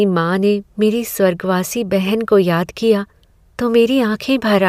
माँ ने मेरी स्वर्गवासी बहन को याद किया तो मेरी भी आँखें भर